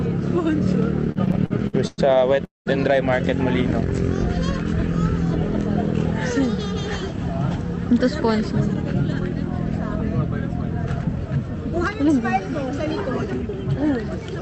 Sponsored. Ito sa Wet and Dry Market Molino. Ito sponsor. Buhay ng smile mo sa likod.